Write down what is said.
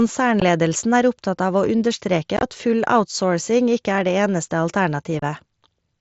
Konsernledelsen er opptatt av å understreke at full outsourcing ikke er det eneste alternativet.